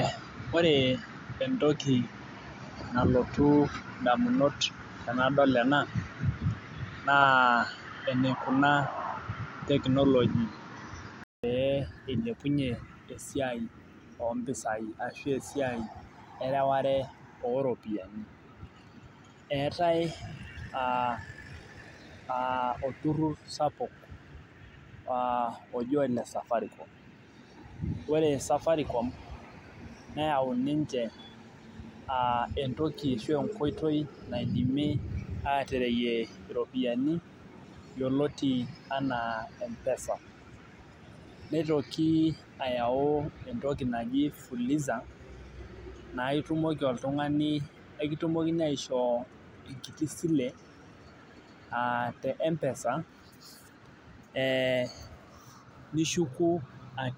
ore entoki nalotu damunot tenadol ena naa enaikuna technology pee eilepunye esiai oo mpisai ashu esiai erereware ooropiyiani. eetae aa olturur sapuk oji ole safaricom, ore safaricom neyau ninche entoki ashu enkoitoi naidimi aatereyie iropiyiani yioloti anaa empesa. neitoki ayau entoki naji fuliza naa itumoki oltungani ekitumokini aishoo enkiti sile aa te mpesa ee nishuku